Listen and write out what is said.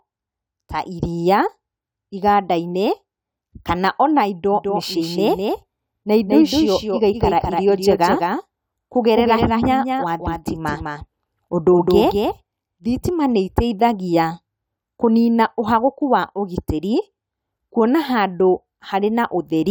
ta iriia iganda-inĩ, kana ona indo mĩciĩ-inĩ, na indo icio igaikara irĩ o njega kũgerera hinya wa thitima. Ũndũ ũngĩ, thitima nĩ iteithagia kũnina ũhagũka wa ũgitĩri kuona handũ harĩ na ũtheri